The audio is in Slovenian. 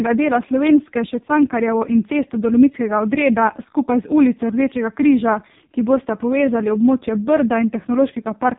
dela Slovenske še Cankarjevo in Cesto Dolomitskega odreda, skupaj z ulico Rdečega križa, ki bosta povezali območje Brda in Tehnološkega parka